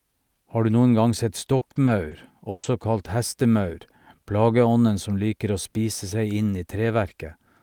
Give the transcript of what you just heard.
Har du noen gang sett stokkmaur, også kalt hestemaur, plageånden som liker å spise seg inn i treverket?